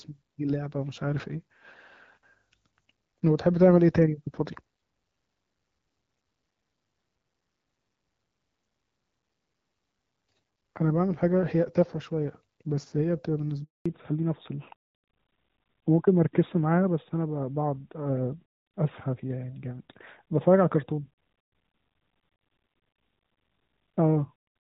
دي اللعبة ومش عارف إيه لو بتحب تعمل إيه تاني انا بعمل حاجه هي تافهه شويه بس هي بتبقى بالنسبه لي بتخليني افصل وممكن ما اركزش معاها بس انا ب- بقعد آه، اسهى فيها يعني جامد بتفرج على كرتون اه